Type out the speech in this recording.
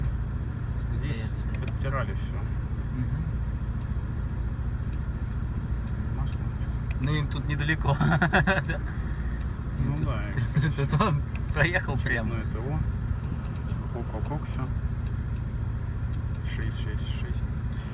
повытирали все. Ну им тут недалеко. Ну да. Ну тут, он проехал прямо. Ну, это его. Ок-ок-ок, все. 6, 6, 6.